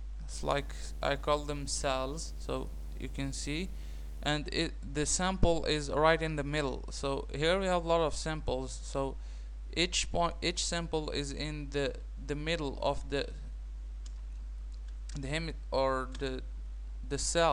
it's like I call them cells so you can see and it, the sample is right in the middle so here we have a lot of samples so each point each sample is in the the middle of the the hem or the the cell